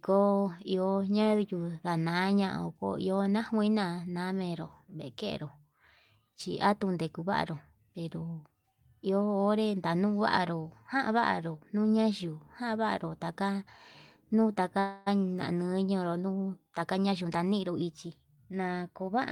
chiko iho yeñuu dañaña njo iho najuina na'a menro ndekeró xhi tuun ndekuvanru pero iho onre ndenuu vanruu, jan vanruu nuye yuu jan vanruu taka nuu taka ñañonro ñuu yuu ndundan nii ichi na'a kuva'a